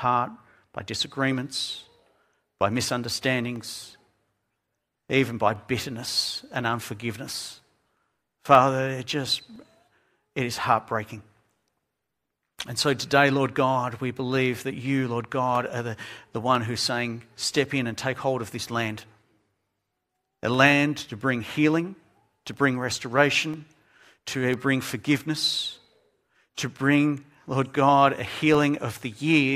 apart by disagreements, by misunderstandings, even by bitterness and unforgiveness, Father, it just it is heartbreaking. And so today, Lord God, we believe that you, Lord God, are the, the one who's saying, step in and take hold of this land. A land to bring healing, to bring restoration, to bring forgiveness, to bring, Lord God, a healing of the years,